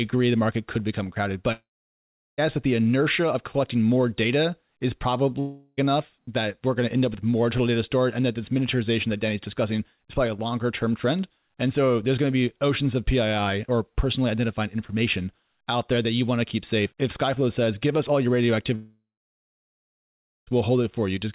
agree the market could become crowded, but guess that the inertia of collecting more data is probably enough that we're going to end up with more total data stored and that this miniaturization that Danny's discussing is probably a longer term trend. And so there's going to be oceans of PII or personally identified information out there that you want to keep safe. If Skyflow says, give us all your radioactivity, we'll hold it for you, just